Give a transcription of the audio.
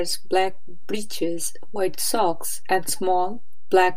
black breeches, white socks and small, black